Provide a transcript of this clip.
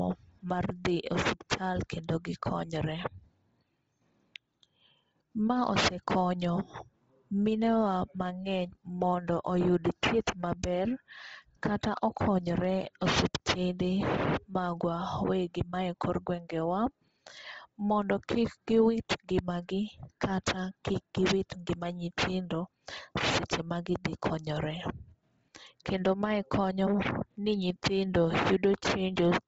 mar dhi osiptal kendo gikonyre. Ma osekonyo minewa mang'eny mondo oyud thieth maber'kata okonyre osiptende magwa wegi ma e kor gwenge wa mondo kik giwit ngima gi kata kik giwit ngima nyithindo seche ma gidhi konyore. Kendo mae konyowa ni nyithindo yudo chenjo